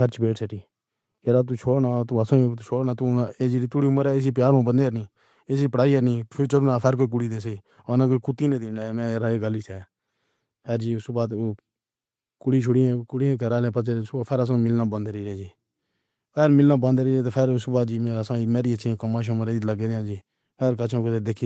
پھیر چھیڑ سیٹ کیا تو چھوڑنا تو چھوڑنا تو جتنی عمر پیار بندی ایسی پڑھائی نہیں پھر چار فائیو کی کڑی دیسی کتے نے گلی سے ہر صبح کڑی چھوڑی کڑی کروانے پر ملنا بند رہ جائے۔ ملنا بند رہے تو پھر صبح جی میری کمائی مریج لگی ہے جی ہر کسی کو دیکھی